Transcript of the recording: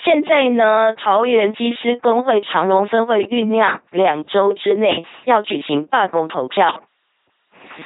现在呢，桃园机师工会长荣分会酝酿两周之内要举行罢工投票。